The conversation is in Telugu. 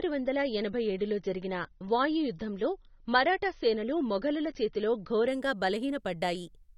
వందల ఎనభై ఏడులో జరిగిన వాయి యుద్ధంలో మరాఠా సేనలు మొఘలుల చేతిలో ఘోరంగా బలహీనపడ్డాయి.